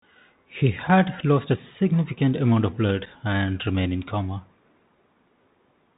He had lost a significant amount of blood and remained in a coma.